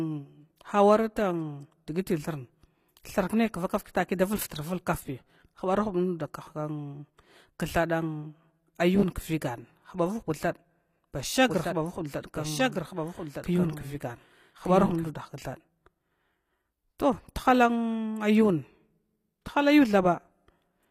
hawarut digi thurn, tharkune kvaka vaki mada vlfrvilg kafi hubaru hubg nudah kthad yuyun kvigan hubavu hubug thad kvigan ba shagr hubavuhubug thad kyawun kvigan hubaru hubug nudah kth